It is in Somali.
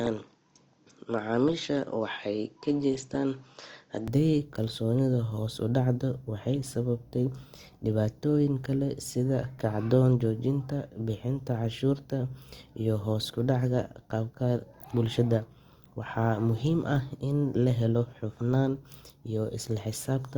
macamiisha waxeey kajeestaan, bixinta cashuurta, waxaa muhiim ah in la helo hufnaan.